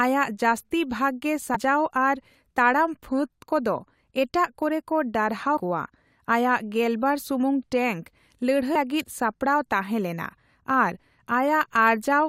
ᱟᱭᱟᱜ ᱡᱟᱹᱥᱛᱤ ᱵᱷᱟᱜ ᱜᱮ ᱥᱟᱸᱡᱟᱣ ᱟᱨ ᱛᱟᱲᱟᱢ ᱯᱷᱟᱹᱫᱽ ᱠᱚᱫᱚ ᱮᱴᱟᱜ ᱠᱚᱨᱮᱠᱚ ᱰᱟᱨᱦᱟᱣ ᱠᱚᱣᱟ ; ᱟᱭᱟᱜ ᱜᱮᱞᱵᱟᱨ ᱥᱩᱢᱩᱝ ᱴᱮᱝᱠ ᱞᱟᱹᱲᱦᱟᱹᱭ ᱞᱟᱹᱜᱤᱫ ᱥᱟᱯᱲᱟᱣ ᱛᱟᱸᱦᱮ ᱞᱮᱱᱟ ᱟᱨ ᱟᱭᱟᱜ ᱟᱨᱡᱟᱣ